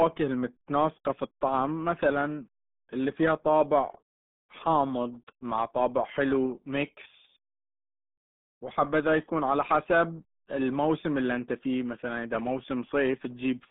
المتناسقة في الطعم مثلا ذات طابع حامض مع طابع حلو ومثلا